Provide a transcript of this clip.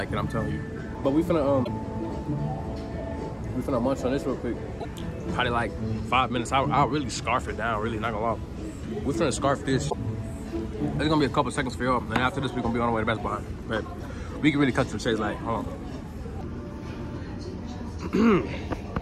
like it, I'm telling you. But we finna um we finna munch on this real quick. Probably like five minutes. I'll, I'll really scarf it down, really, not gonna lie. We finna scarf this. gonna be a couple seconds for y'all. And after this, we're gonna be on our way to Best Buy. But We can really cut some shades like, huh?